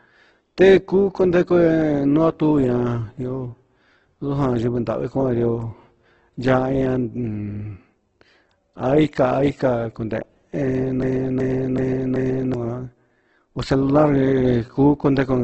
tegu kondekuen no tio nda ndo ndojan yuku nravi jadi'ó, nayan jun aika ika ndeen televición, hó celular ngue ku kunrachi